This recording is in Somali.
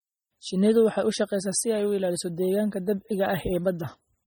Shinnidu waxay u shaqeysaa si ay u ilaaliso deegaanka dabiiciga ah ee badda.